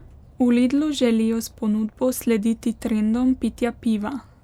V Lidlu želijo s ponudbo slediti trendom pitja piva.